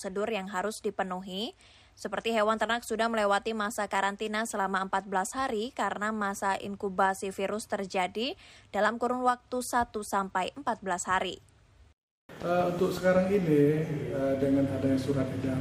prosedur yang harus dipenuhi, seperti hewan ternak sudah melewati masa karantina selama 14 hari karena masa inkubasi virus terjadi dalam kurun waktu 1 sampai 14 hari. Uh, untuk sekarang ini uh, dengan adanya surat